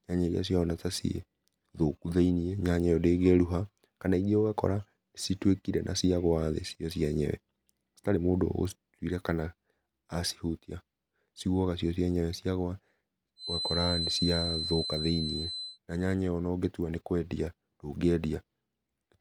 nyanya ĩrĩa ĩhana ta ciĩ mbũthũ thĩiniĩ, nyanya ĩyo ndĩngĩrũha kana ĩrĩa ũgakora nĩ citũĩkĩre na cĩagũa thĩ cio cienyewe, hatarĩ mũndũ ũcĩtũire kana acihũtia, cĩgũaga cio cienyewe, ũgakora nĩ cia thũka thĩiniĩ na nyanya ĩyo ona ũngĩtũĩka nĩ ũkũmĩendia ndũngĩendia